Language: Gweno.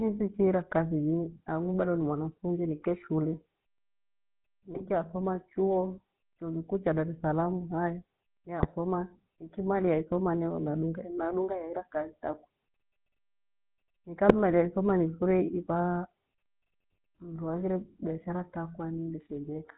Inyi thichiira kathinyi nike shule hangiu bado ni mwanafunzi nike shule, nikyathoma chuo, chuo kikuu cha darithalamu haya niyathoma, nikimalia ithoma niyo nadunga ihira kathi takwa, nikamlaia ithoma nifurie ivaa mru aghire biashara takwe aendeshe njeka.